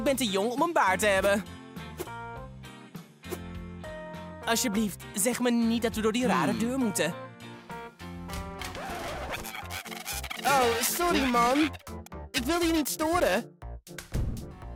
ben te jong om een baard te hebben. Alsjeblieft, zeg me niet dat we door die rare hmm. deur moeten. Oh, sorry man. Ik wilde je niet storen.